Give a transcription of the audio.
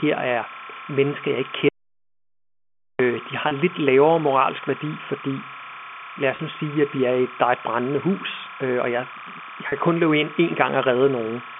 her er mennesker, jeg ikke kender Øh, de har lidt lavere moralsk værdi, fordi lad os nu sige, at vi er i et, der er et brændende hus, øh, og jeg, jeg kan kun løbe ind en gang og redde nogen.